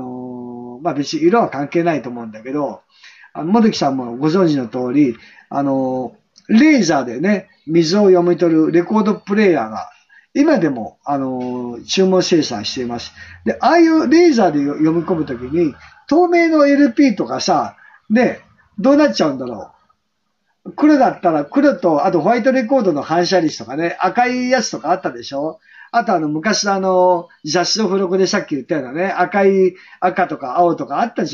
の、まあ、別に色は関係ないと思うんだけど、あの、もどきさんもご存知の通り、あの、レーザーでね、水を読み取るレコードプレーヤーが今でも、あの注文生産しています。で、ああいうレーザーで読み込むときに、透明の LP とかさ、で、どうなっちゃうんだろう。黒だったら黒と、あとホワイトレコードの反射率とかね、赤いやつとかあったでしょあとあの昔のあの雑誌の付録でさっき言ったようなね、赤い、赤とか青とかあったじ